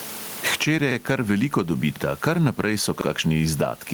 Hčere kar veliko dobita, kar naprej so kakšni izdatki.